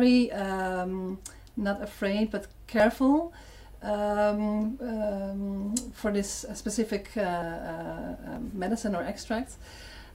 very um, not afraid but careful um, um, for this specific uh, uh, medicine or extract